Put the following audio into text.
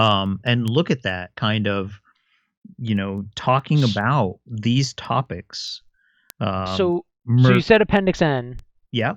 um, and look at that kind of you know talking about these topics. Um, so, Mer- so you said Appendix N. Yeah.